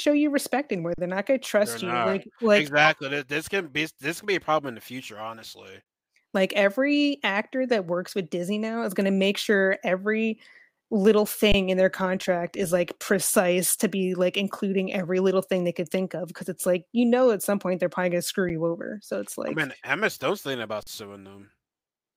show you respect anymore. They're not going to trust they're you. Like, like exactly. This, this can be this can be a problem in the future. Honestly, like every actor that works with Disney now is going to make sure every little thing in their contract is like precise to be like including every little thing they could think of because it's like you know at some point they're probably going to screw you over. So it's like, I mean, Emma Stone's thinking about suing them.